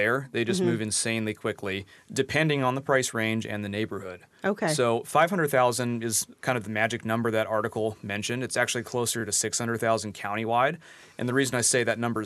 there. They just mm-hmm. move insanely quickly, depending on the price range and the neighborhood. Okay. So five hundred thousand is kind of the magic number that article mentioned. It's actually closer to six hundred thousand countywide, and the reason I say that number